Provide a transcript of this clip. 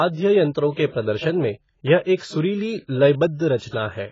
वाद्य यंत्रों के प्रदर्शन में, यह एक सुरीली लयबद्ध रचना है।